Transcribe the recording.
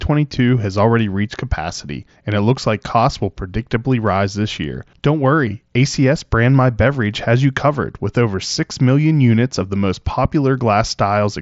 2022 has already reached capacity, and it looks like costs will predictably rise this year. Don't worry, ACS Brand My Beverage has you covered with over 6 million units of the most popular glass styles